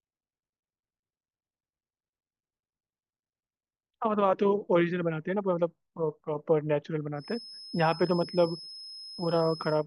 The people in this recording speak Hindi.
हाँ मतलब वहाँ तो ओरिजिनल बनाते हैं ना पूरा मतलब प्रॉपर नेचुरल बनाते हैं यहाँ पे तो मतलब पूरा खराब